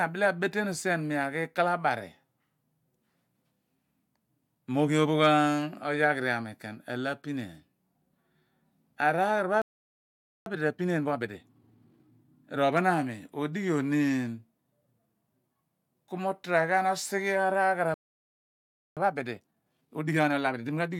abile abe fenu sien mi aghi kalabari mi ughi ophogh oyahiri aarui ken ela apiniieny araghara pho abidi r'apinnieeny pho abidi r'ophon aami o/dighe oniia ku mu try ghan osighe araaghara pho abidi odighi aani ola abidi di mi adighi